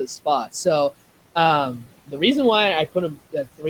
his spot. So um, the reason why I put him at three,